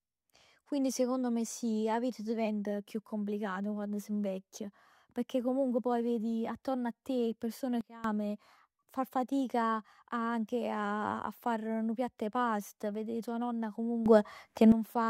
Quindi secondo me sì 'a vita diventa chiù complicata quando si invecchia. Pecchè comunque poi vedi attorno a te 'e persone che ami far fatica anche a a fare nu piatt 'e pasta. Vedi tua nonna che comunque che non